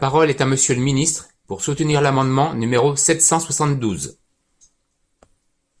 parole est à Monsieur le ministre, pour soutenir l’amendement numéro sept cent soixante-douze.